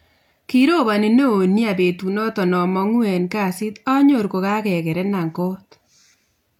kirobani neo nia petunaton amanguu en gasiit anyoru kogagegerenan koot